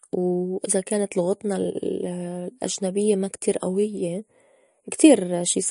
و إذا كانت لُغتنا ال- الأجنبيّة ما كتير أويّة كتير شي